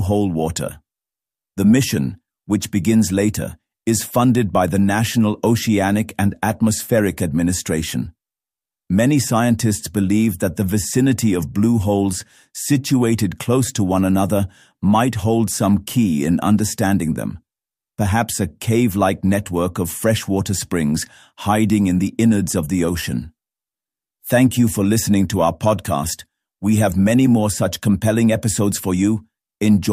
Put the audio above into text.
hole water. The mission, which begins later, is funded by the National Oceanic and Atmospheric Administration. Many scientists believe that the vicinity of blue holes situated close to one another might hold some key in understanding them. Perhaps a cave-like network of freshwater springs hiding in the innards of the ocean. Thank you for listening to our podcast. We have many more such compelling episodes for you. Enjoy